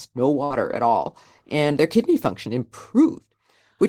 no water at all and their kidney function improved, which